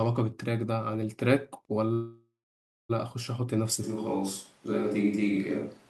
علاقه بالتراك ده عن التراك ولا اخش احط نفسي فيه وخلاص زي ما تيجي تيجي كده